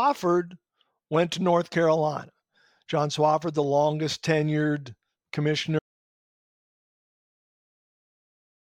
Swofford went to North Carolina. John Swofford, the longest tenured commissioner